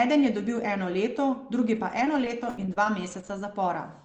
Eden je dobil eno leto, drugi pa eno leto in dva meseca zapora.